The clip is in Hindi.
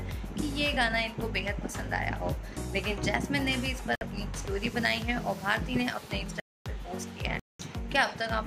है कि ये गाना इनको बेहद पसंद आया हो लेकिन जैसमिन ने भी इस पर अपनी स्टोरी बनाई है और भारती ने अपने इंस्टाग्राम पर पोस्ट किया है क्या अब तक आप